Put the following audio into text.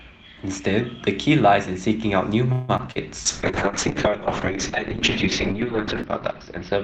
instead the key lies in seeking out new markets enhancing current offerings and introducing new lines of products and